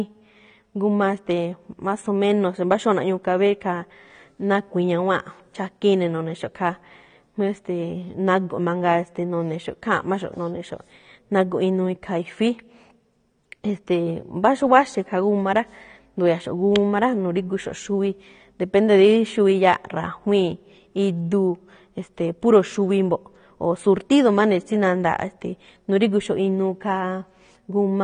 G a, ste̱e̱, más o menos mbá xóo naꞌñuu caber khaa ná a̱kui̱in ñawáanꞌ. Chakiin ne̱ no̱ne̱xo̱ꞌ khaa, mí e̱ste̱e̱, naꞌgo̱ꞌ mangaa, ste̱e̱, no̱ne̱xo̱ꞌ kháanꞌ máꞌxo̱ꞌ none̱xo̱ꞌ, naꞌgo̱ꞌ inuu ikhaa i̱fi̱í. E̱ste̱e̱, mbá xó wáxe̱ khaa g a rá, ndu̱ya̱xo̱ꞌ g a rá, nu̱ríguxo̱ꞌ xuwi, depende díí xuwi iyaaꞌ: ra̱jwii̱n, iduu̱, e̱ste̱e̱, puro xuwi mbo̱ꞌ, o surtido máꞌ ne̱ tsí nandaaꞌ. E̱ste̱e̱, nu̱ríguxo̱ꞌ inuu khaa g